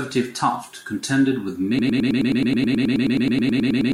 Taft contended with major Republican